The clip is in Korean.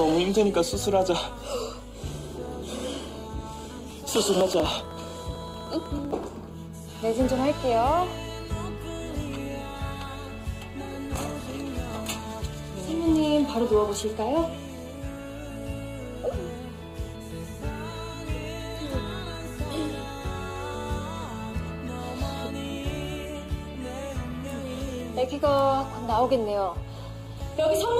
너무 힘드니까 수술하자. 수술하자. 내진 좀 할게요. 사모님 네. 바로 누워보실까요? 아기가 곧 나오겠네요. 여기 성모